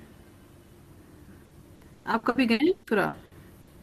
आप कभी गए हैं मथुरा?